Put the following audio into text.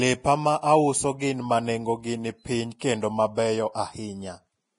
lepa ma auso gin ma nengo gi ni piny kendo gibeyo ahinya